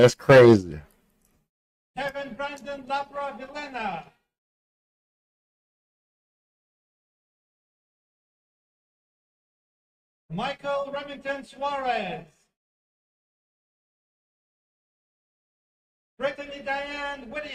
That's crazy. Kevin Brandon Lapra Helena. Michael Remington Suarez. Brittany Diane